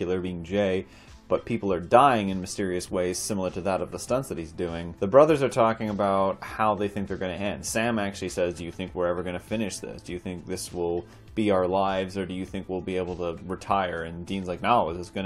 being Jay, but people are dying in mysterious ways similar to that of the stunts that he's doing. The brothers are talking about how they think they're going to end. Sam actually says, do you think we're ever going to finish this? Do you think this will be our lives or do you think we'll be able to retire? And Dean's like, no, this is going